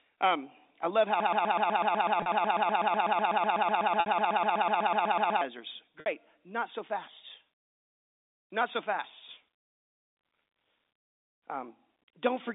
um, I love how Judaizers, great, not so fast. Not so fast. Um, don't